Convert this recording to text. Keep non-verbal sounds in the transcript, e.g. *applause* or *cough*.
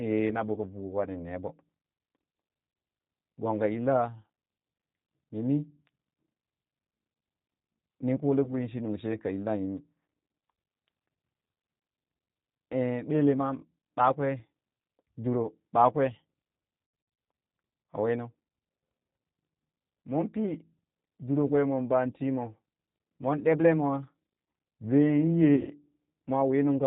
ye naɓoo ka vuu koo kanin nee ɓoo gong ka yilla yimi nin kolee gwii shi nunshee ka yin laa yimi *hesitation* ɓelee ma ɓakwee, duro ɓakwee, awinu moon pi duro kwee moon baa timoo mon ɗeɓlee mwa veenyee mwa wii nung